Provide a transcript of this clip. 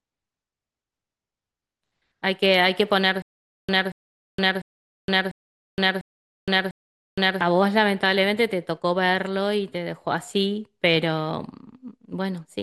hay que, hay que poner, A vos lamentablemente te tocó verlo y te dejó así, pero mm, bueno, sí,